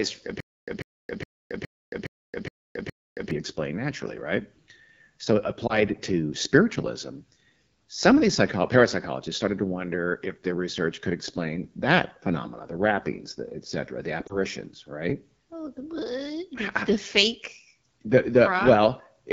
is be explained naturally, right? So applied to spiritualism, some of these psycho- parapsychologists started to wonder if their research could explain that phenomena, the rappings, the etc., the apparitions, right? Oh, the, the, ah, the fake. The, the well,